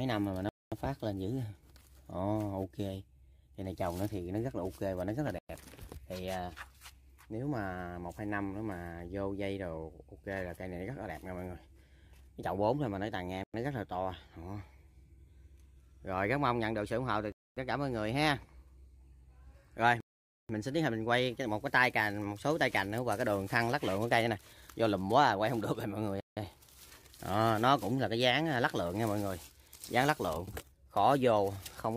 năm rồi mà nó phát lên dữ à. ồ oh, ok cây này trồng nó thì nó rất là ok và nó rất là đẹp thì à, nếu mà một hai năm nữa mà vô dây đồ ok là cây này nó rất là đẹp nha mọi người cái chậu bốn thôi mà nó tàn ngang nó rất là to Ủa. rồi rất mong nhận được sự ủng hộ từ tất cả mọi người ha rồi mình xin tiến hành mình quay một cái tay cành một số tay cành nữa và cái đường thăng lắc lượng của cây này vô lùm quá à, quay không được rồi mọi người ơi à, nó cũng là cái dáng lắc lượng nha mọi người dáng lắc lượng khó vô không